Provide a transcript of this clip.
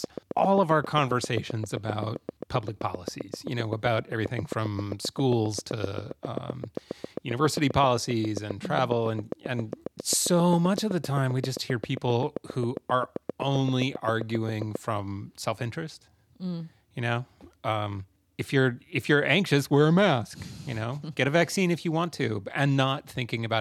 all of our conversations about public policies, you know, about everything from schools to um, university policies and mm-hmm. travel and and so much of the time we just hear people who are only arguing from self-interest mm. you know um, if you're if you're anxious wear a mask you know get a vaccine if you want to and not thinking about